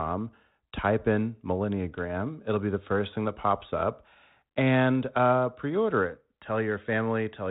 type in Millenniagram, it'll be the first thing that pops up, and uh, pre order it. Tell your family, tell